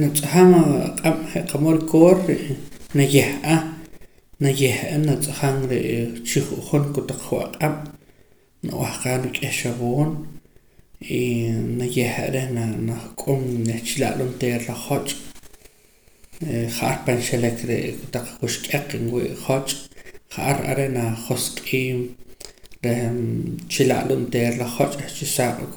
natz'ajam aaq'ab' je' qa' moo rikoor re' nayeh'a nayeh'a natz'ajam re'ee chi ju'jun kotaq ju' aq'ab' nab'ahqaam ruu' k'eh xaboon y nayeh'a reh naa najuk'um reh chila'la onteera la joch' ja'ar pan xelek re'ee kotaq uxk'iaq nwii' joch' ja'ar are' naa josq'iim rehn chila'la onteera la joch' reh chi saaq'wa